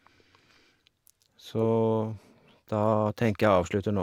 Så, da tenker jeg jeg avslutter nå.